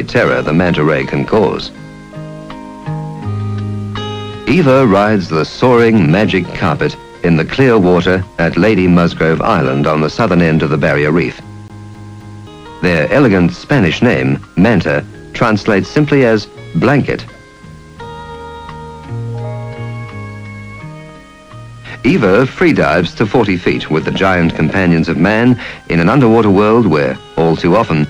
terror the manta ray can cause. Eva rides the soaring magic carpet in the clear water at Lady Musgrave Island on the southern end of the barrier reef. Their elegant Spanish name, Manta, translates simply as blanket. Eva free dives to 40 feet with the giant companions of man in an underwater world where, all too often,